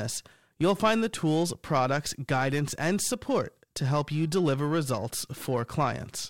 you'll find the tools, products, guidance, and support to help you deliver results for clients.